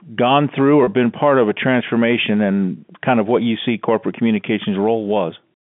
gone through or been part of a transformation and kind of what you see corporate communications' role was.